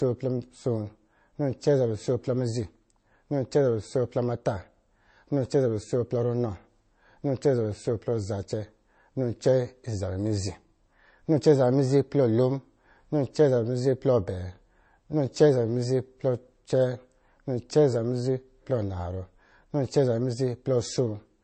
asoo plɔ asoo, runo abɛɛ ɔsɔ̄ zabɛ asoo plɔ mizi, runo abɛɛ ɔsɔ̄ zabɛ asoo plɔ muta, runo asoo ɔsɔ̄ zabɛ asoo plɔ runɔ, runo asoo ɔsɔ̄ zabɛ asoo plɔ zacɛ, runo asoo ɔsɔ̄ zabɛ mizi, runo asoo ɔsɔ̄ zabɛ mizi plɔ lo, runo asoo ɔsɔ̄ zabɛ mizi plɔ abɛɛ, runo asoo ɔsɔ̄ zabɛ mizi plɔ acɛɛ, runo asoo ɔsɔ̄ zabɛ mizi plɔ anarɔ, runo asoo ɔsɔ̄ zabɛ mizi plɔ asoo,